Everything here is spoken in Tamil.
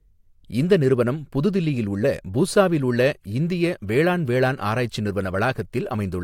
இந்த நிறுவனம் புது தில்லியில் உள்ள பூசாவில் உள்ளஇந்திய வேளாண் வேளாண் ஆராய்ச்சி நிறுவன வளாகத்தில் அமைந்துள்ளது.